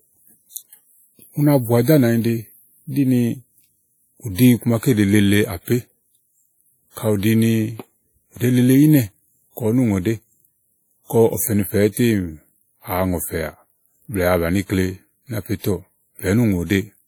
u na bù àdà nànyiɖe ɖíni ù ɖi iku maké nelele àfé. Kàyi ù ɖini ù ɖini ù ɖèe lele ínɛ̀ kɔ nú ŋò ɖèe kɔ ɔ̀ fɛ̀nifɛ̀ tè wàa ŋɔ̀fɛ̀à blɛ̀ɛ wa bàni íkle níì ùŋòɖée